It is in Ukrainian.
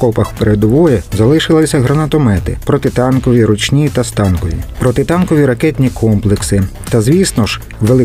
окопах передової залишилися гранатомети, протитанкові, ручні та станкові, протитанкові ракетні комплекси та, звісно ж,